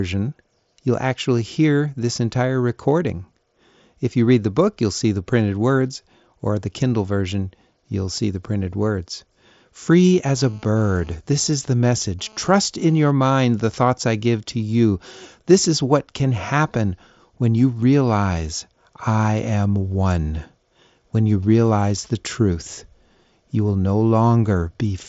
version, you'll actually hear this entire recording. If you read the book, you'll see the printed words, or the Kindle version, you'll see the printed words. Free as a bird, this is the message. Trust in your mind the thoughts I give to you. This is what can happen when you realize I am one, when you realize the truth you will no longer be